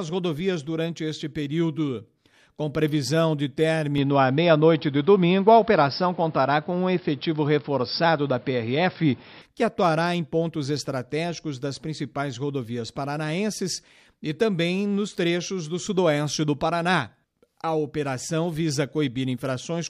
rodovias durante este período. Com previsão de término à meia-noite de domingo, a operação contará com um efetivo reforçado da PRF, que atuará em pontos estratégicos das principais rodovias paranaenses e também nos trechos do sudoeste do Paraná. A operação visa coibir infrações